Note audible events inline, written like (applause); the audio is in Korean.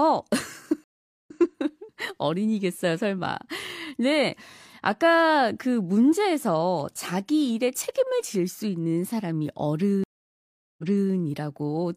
(laughs) 어린이겠어요, 설마. 네. 아까 그 문제에서 자기 일에 책임을 질 수 있는 사람이 어른이라고